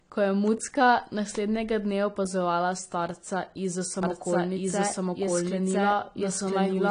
Ko je Mucka naslednjega dne opazovala starca izza samokolnice, je sklenila, da so najhujša